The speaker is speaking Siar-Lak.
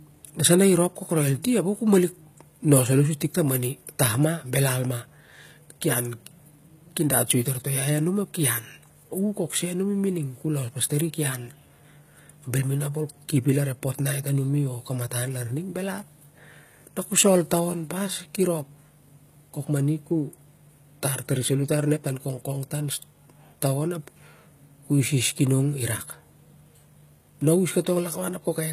na sa ki malik rop kok roel tin ap ka malik nos salo su tik ta mani tah mah belal ma kian soi tav ti iai a num apki an i kok se anim imining kei los pas tari bel ma inap o kep u lar ep pot nigat a numi o kamatan laining belal na ku sol taon pas ki rop kok mani ki tar tari solo anim ep tar kongkong tar taon ap ki isis kinong irak na is is katong ai lakman ap ep